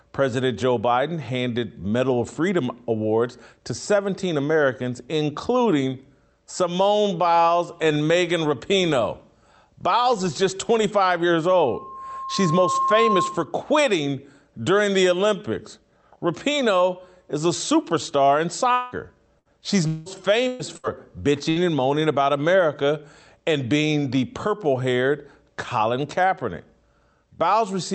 President Joe Biden handed Medal of Freedom awards to 17 Americans, including Simone Biles and Megan Rapinoe. Biles is just 25 years old. She's most famous for quitting during the Olympics. Rapinoe is a superstar in soccer. She's most famous for bitching and moaning about America and being the purple haired Colin Kaepernick. Biles received